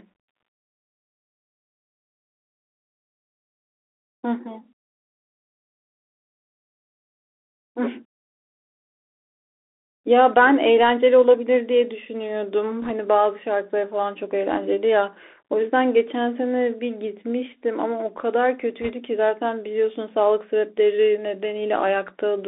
Hı hı. Ya ben eğlenceli olabilir diye düşünüyordum. Hani bazı şarkıları falan çok eğlenceli ya. O yüzden geçen sene bir gitmiştim ama o kadar kötüydü ki zaten biliyorsun sağlık sebepleri nedeniyle ayakta